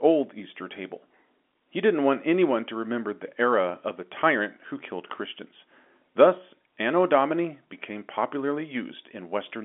old Easter table. He didn't want anyone to remember the era of a tyrant who killed Christians. Thus, Anno Domini became popularly used in Western